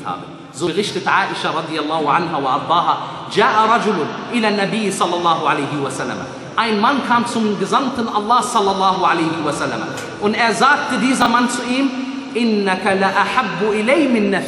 haben. So berichtet Aisha radiallahu anha wa ardaha, جاء رجل إلى النبي صلى الله عليه وسلم Ein Mann kam zum Gesandten Allah sallallahu alaihi wasallam und er sagte dieser Mann zu ihm, Innaka la ahabbu ilay min